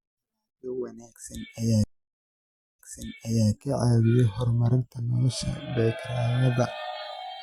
Dalagyo wanaagsan ayaa ka caawiya horumarinta nolosha beeralayda.